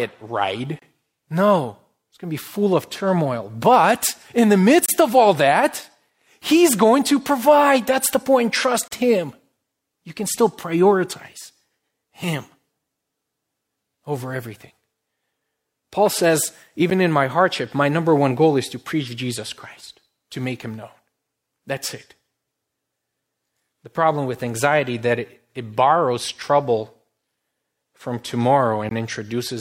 ride. No, it's going to be full of turmoil. But in the midst of all that, He's going to provide. That's the point. Trust Him. You can still prioritize Him over everything. Paul says, even in my hardship, my number one goal is to preach Jesus Christ, to make Him known. That's it. The problem with anxiety that it, it borrows trouble from tomorrow and introduces